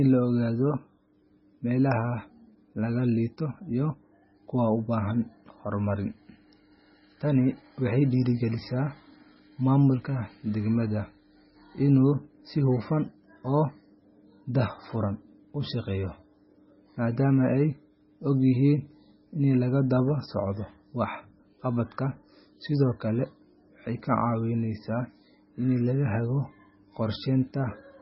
la ogaado meelaha laga liito iyo kuwa u baahan horumarin. Tani waxay dhiirrigelisaa maamulka degmada inuu si hufan oo daahfuran u shaqeeyo, maadaama ay ogyihiin in la daba socdo waxqabadkooda. Sidoo kale, waxay ka caawisaa in la hago qorsheyaasha